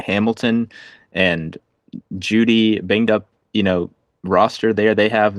Hamilton and Jeudy banged up, you know, roster there they have